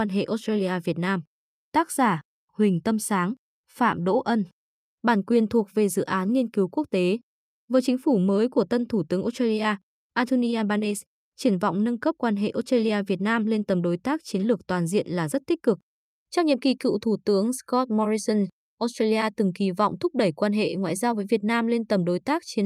quan hệ Australia-Việt Nam. Tác giả Huỳnh Tâm Sáng, Phạm Đỗ Ân. Bản quyền thuộc về dự án nghiên cứu quốc tế. Với chính phủ mới của tân Thủ tướng Australia, Anthony Albanese, triển vọng nâng cấp quan hệ Australia-Việt Nam lên tầm đối tác chiến lược toàn diện là rất tích cực. Trong nhiệm kỳ cựu Thủ tướng Scott Morrison, Australia từng kỳ vọng thúc đẩy quan hệ ngoại giao với Việt Nam lên tầm đối tác chiến